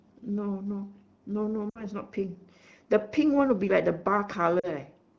no no no no mine is not pink the pink one would be like the bar colour eh